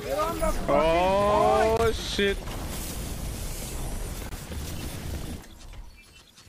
Get on the fucking oh, point! Oh shit!